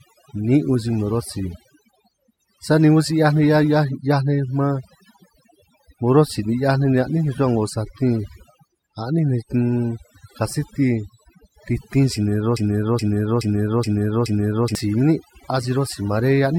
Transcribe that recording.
nin' un sin nun ro'si, sani un si 'hiaj ni 'hiaj 'hiaj nej man 'ngo rosi ni 'hiaj nej ni a'nín rruhua 'ngo sarten, a'nin nej kin kasiti titin sinin nej katsi min nin' asi ro'si mare, a'nin